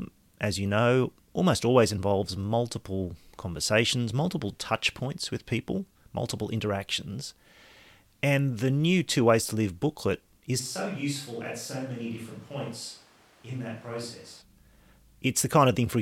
as you know, almost always involves multiple conversations, multiple touch points with people, multiple interactions. And the new Two Ways to Live booklet is so useful at so many different points in that process. It's the kind of thing, for